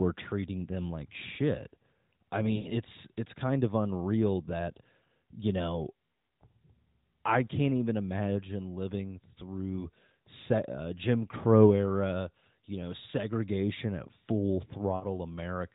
were treating them like shit. I mean, it's it's kind of unreal that you know I can't even imagine living through se- uh, Jim Crow era, you know, segregation at full throttle America